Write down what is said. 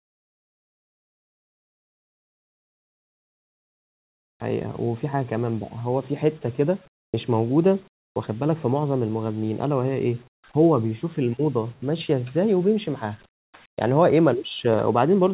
حقيقة وفي حاجة كمان بقى هو في حتة كده مش موجودة واخد بالك في معظم المغنيين ألا وهي ايه هو بيشوف الموضة ماشية ازاي وبيمشي معاها يعني هو ايه ملوش وبعدين برضه